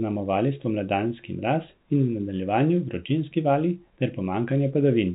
zaznamovali spomladanski mraz in v nadaljevanju vročinski vali ter pomanjkanje padavin.